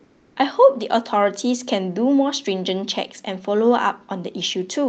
I hope the authorities can do more stringent checks and follow up on the issue too